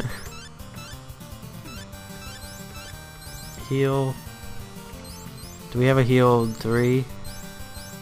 heal do we have a heal 3